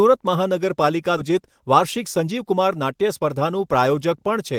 સુરત મહાનગરપાલિકા આયોજિત વાર્ષિક સંજીવ કુમાર નાટ્ય સ્પર્ધાનું પ્રાયોજક પણ છે.